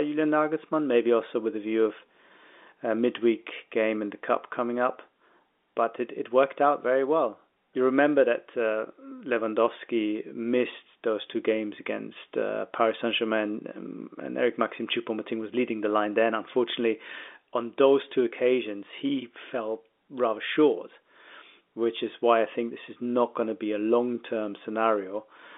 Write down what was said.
Julian Nagelsmann, maybe also with a view of a uh, midweek game in the cup coming up, but it, it worked out very well. You remember that uh, Lewandowski missed those two games against uh, Paris Saint Germain, um, and Eric Maxim Choupo-Moting was leading the line then. Unfortunately, on those two occasions, he fell rather short, which is why I think this is not going to be a long-term scenario.